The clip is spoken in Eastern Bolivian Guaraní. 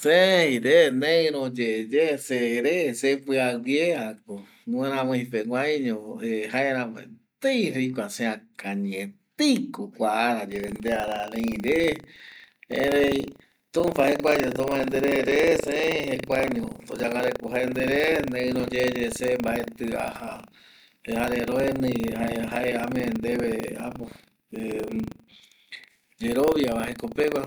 Sei re neiro yeye se re sepia guie a ko miramii peguaño eh jaeramoetei reikua seakañi etei ko kua ara yepe ndeara rei re, erei tumpa jekuaeño tomae ndere re sei jekuaeño toyangareko jae ndere, neiro yeye se mbaeti aja jare roenii jae ame nde apo eh yerovia va jekopegua